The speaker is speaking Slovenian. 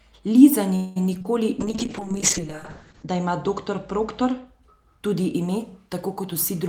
Liza ni nikoli niti pomislila, da ima doktor Proktor tudi ime, tako kot vsi